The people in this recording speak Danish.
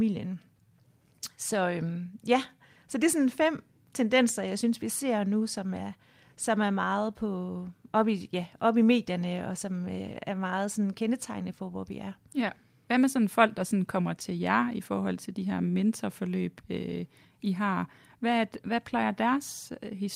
familien. Så øhm, ja, så det er sådan fem tendenser, jeg synes, vi ser nu, som er, som er meget på, op, i, ja, op i medierne, og som øh, er meget sådan kendetegnende for, hvor vi er. Ja, hvad med sådan folk, der sådan kommer til jer i forhold til de her mentorforløb, øh, I har? Hvad, hvad plejer deres øh,